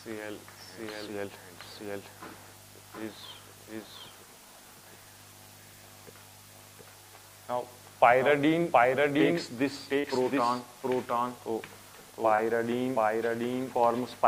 C L and C L is Now, pyridine takes this proton. So, pyridine forms